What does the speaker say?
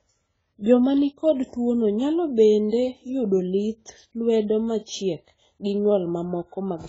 joma nikod tuono nyalo bende yudo lith lwedo machiek gi ng'ol mamoko mag